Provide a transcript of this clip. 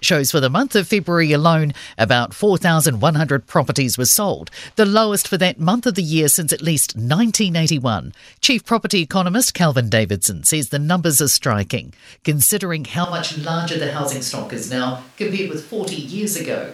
shows for the month of February alone, about 4,100 properties were sold, the lowest for that month of the year since at least 1981. Chief property economist Kelvin Davidson says the numbers are striking, considering how much larger the housing stock is now compared with 40 years ago.